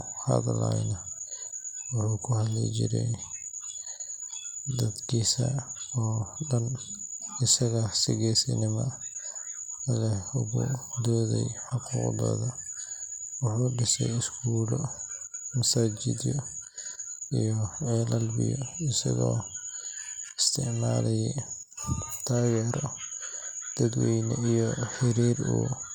hadlayeyna wuxuu u hadlayey dadkiisa oo dhan isagoo si geesinimo leh ugu doodaya xaqooda. Wuxuu dhisay iskuulo, masaajidyo iyo ceelal biyood isagoo isticmaalaya taageero dadweyne iyo xiriir uu